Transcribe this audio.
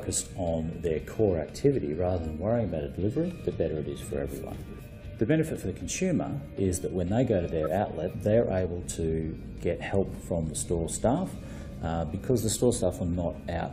on their core activity rather than worrying about a delivery, the better it is for everyone. The benefit for the consumer is that when they go to their outlet, they're able to get help from the store staff uh, because the store staff are not out